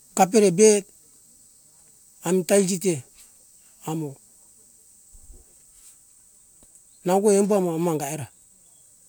kapere be amta iji te amo nango embo amo anga eora